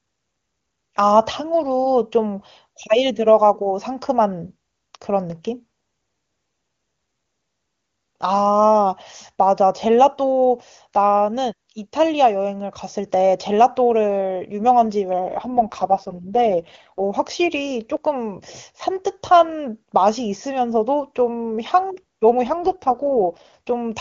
아, 탕후루 좀 과일 들어가고 상큼한 그런 느낌? 아, 맞아. 젤라또, 나는 이탈리아 여행을 갔을 때 젤라또를 유명한 집을 한번 가봤었는데, 어, 확실히 조금 산뜻한 맛이 있으면서도 좀 향, 너무 향긋하고 좀